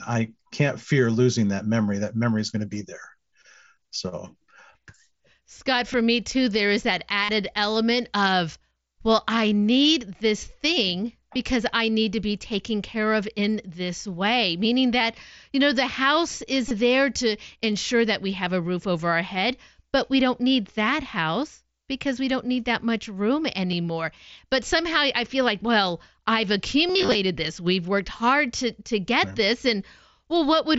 I can't fear losing that memory. That memory is going to be there. So Scott, for me too, there is that added element of, well, I need this thing because I need to be taken care of in this way, meaning that, you know, the house is there to ensure that we have a roof over our head, but we don't need that house because we don't need that much room anymore. But somehow I feel like, well, I've accumulated this. We've worked hard to to get yeah. this and well, what would